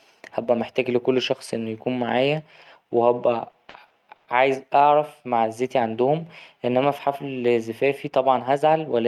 هبقى محتاج لكل شخص إنه يكون معايا وهبقى عايز أعرف معزتي عندهم إنما في حفل زفافي طبعا هزعل